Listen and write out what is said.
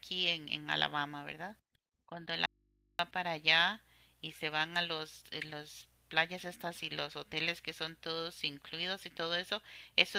aquí en, en Alabama, ¿verdad? Cuando la va para allá y se van a los, eh, los playas estas y los hoteles que son todos incluidos y todo eso, ¿eso